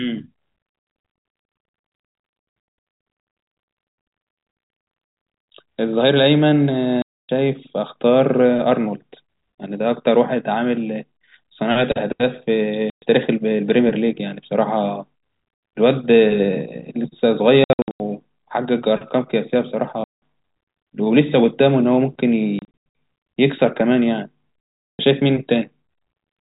امم الظهير الايمن آه، شايف اختار آه، ارنولد يعني ده اكتر واحد عامل آه، صناعه اهداف في تاريخ الب- البريمير ليج يعني بصراحه الواد آه، لسه صغير وحقق أرقام قياسية بصراحة ولسه قدامه إن هو ممكن ي- يكسر كمان يعني أنت شايف مين تاني؟